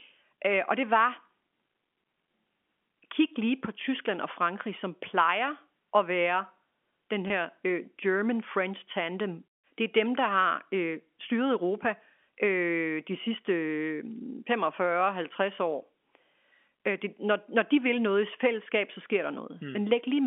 Øh, og det var, kig lige på Tyskland og Frankrig, som plejer at være den her øh, German-French tandem. Det er dem, der har øh, styret Europa øh, de sidste 45-50 øh, år. Øh, det, når, når de vil noget i fællesskab, så sker der noget. Mm. Men læg lige